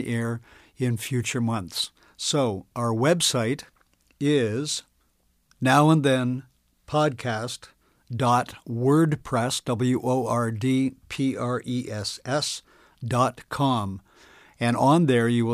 air in future months. So, our website is now and then podcast.wordpress, W O R D P R E S S, dot com. And on there, you will